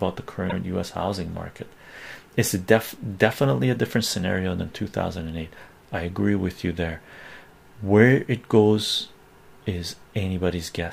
about the current u.s housing market it's a def definitely a different scenario than 2008 I agree with you there. Where it goes is anybody's guess.